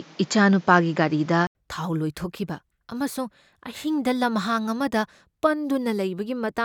ꯏꯆꯥꯅꯨꯄꯥꯒꯤ ꯒꯥꯔꯤꯗ ꯊꯥꯎ ꯂꯣꯏꯊꯣꯛꯈꯤꯕ ꯑꯃꯁꯨꯡ ꯑꯍꯤꯡꯗ ꯂꯝꯍꯥꯡ ꯑꯃꯗ ꯄꯟꯗꯨꯅ ꯂꯩꯕꯒꯤ